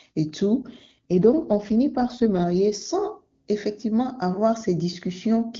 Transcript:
et tout. Et donc, on finit par se marier sans effectivement avoir ces discussions qui